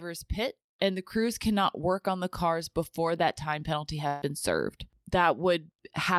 pit and the crews cannot work on the cars before that time penalty has been served that would happen